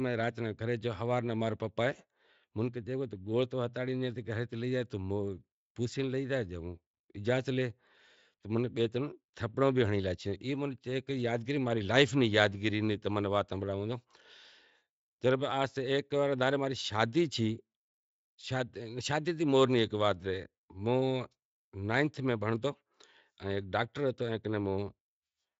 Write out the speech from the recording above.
ہنبھرانڑاں کہ ہیک دہاڑے موں کہیو کہ ہارے ماں رو پمپ سے ای لئی زاں ای اپاڑی گیو موں نے پوسے لئی زائے اجازت لئی لے زائے پنڑ ای موں نیں بئے ترن تھپڑیں بھی ہنڑی لاشیں، ای ماں ری زندگی نو ہیک موٹو واقعو سے۔ ہیک ماں ری لائیف نی یادگیری نی تماں نے وات ہنبھڑانڑاں، ایک دہاڑے ماں ری شادی تھئی، شادی نی موہر ہیک وات اہے نائینتھ میں بھنڑتو ڈاکٹر ہتو